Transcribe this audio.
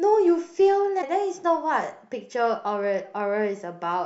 no you fail there is not what picture oral oral is about